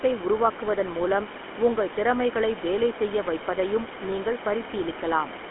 உருவாக்குவதன் மூலம் உங்கள் திறமைகளை வேலை செய்ய வைப்பதையும் நீங்கள் பரிசீலிக்கலாம்.